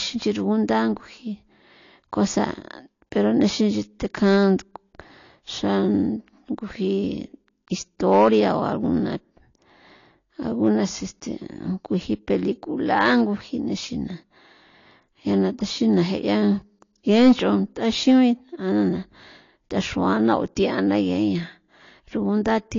nixin nchi rugunda ngujin cosa pero nixin nchi tekjan xra ngujii historia o alguna alguna seste nguji pelicula nguji nixina je' na taxina je' 'ia nk'e nch'on taxiun a na na nthaxuana othiana yeña xrugunda thi,